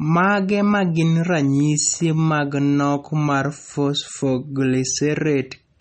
Mage magin ranyisi mag nok mar Phosphoglycerate